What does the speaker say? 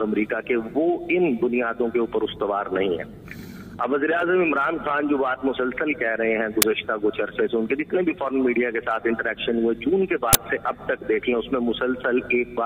अमरीका के वो इन बुनियादों के ऊपर उसवार नहीं है अब वजर अजम इमरान खान जो बात मुसलसल कह रहे हैं गुजशत कुछ अरसे से उनके जितने भी फॉरन मीडिया के साथ इंटरेक्शन हुए जून के बाद से अब तक देख लें उसमें मुसलसल एक